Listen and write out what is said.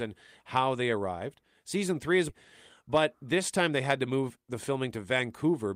and how they arrived. Season 3 is but this time they had to move the filming to Vancouver